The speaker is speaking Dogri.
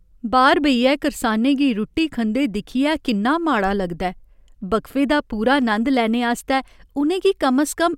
बाह्‌र बेहियै करसानें गी रुट्टी खंदे दिक्खियै किन्ना माड़ा लग्गा दा ऐ। वक्फे दा पूरा नंद लैने आस्तै उ'नें गी कम स कम